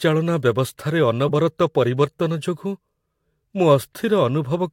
ପରିଚାଳନା ବ୍ୟବସ୍ଥାରେ ଅନବରତ ପରିବର୍ତ୍ତନ ଯୋଗୁଁ ମୁଁ ଅସ୍ଥିର ଅନୁଭବ